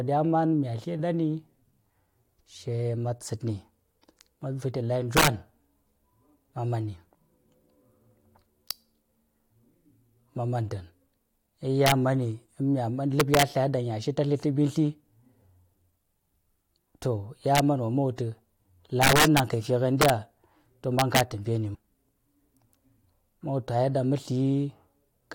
ɗya man mya slaɗa ɗanni, ka yel ma̱ tsatni, ma̱ gara ŋa njwa̱tn, ma̱ mani, ma̱ man dan. In ya mani, in mya man lab ya slay ɗaŋ ca shishermi ta ɓitlɗi, to ya man wo ma̱n wul tu lawon ɗaŋ ka fi ndi ya? To ma̱ nga tamberni ma̱ wultu ai ɗan ma sla, ga